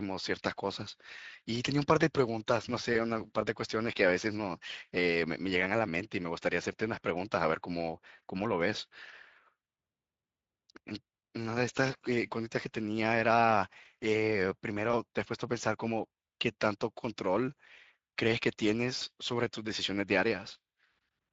hacemos ciertas cosas. Y tenía un par de preguntas, no sé, una, un par de cuestiones que a veces no eh, me, me llegan a la mente y me gustaría hacerte unas preguntas a ver cómo, cómo lo ves. Mm, Una de estas eh, cuentas que tenía era, eh, primero, te has puesto a pensar como qué tanto control crees que tienes sobre tus decisiones diarias.